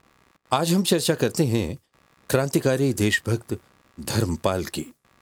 आज हम चर्चा करते हैं क्रांतिकारी देशभक्त धर्मपाल की